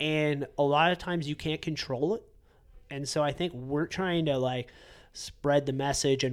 And a lot of times you can't control it. And so I think we're trying to like spread the message and